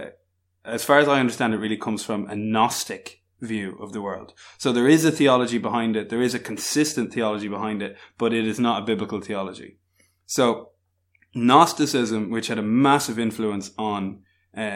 as far as I understand it, really comes from a Gnostic view of the world. So there is a theology behind it, there is a consistent theology behind it, but it is not a biblical theology. So Gnosticism, which had a massive influence on